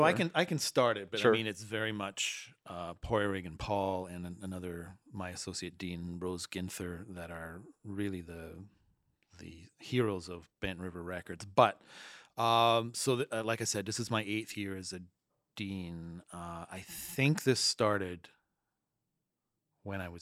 or? I can I can start it, but sure. I mean it's very much uh, Padraig and Paul and another my associate dean Rose Ginther that are really the the heroes of Bent River Records. But um, so th- uh, like I said, this is my eighth year as a dean. Uh, I think this started when I was